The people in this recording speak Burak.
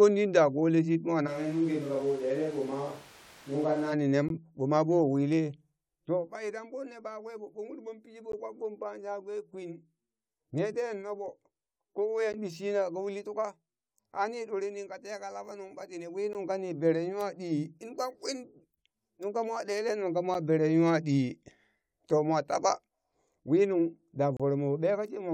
ɓon ɗi da kole shit mo nanghe nuŋ geme kaɓo ɗele ɓoma, nuŋ kan nani ɓoma ɓo wili to ɓa idan ɓonne ɓakwe ɓo, ɓon ur ɓon pi shi ɓon kpak ɓon ban shangha kwe kwin, ne ten noɓo kowaiya ɗi shina ka uli tuka ani ɗoreni kateka laɓa nuŋ ɓa tini wi nungka ni beren nwa ɗi, in kpak pwin nunka moa ɗele nungka mo beren nwa ɗi toh mo taɓa winung da voromoyo ɓeka shimon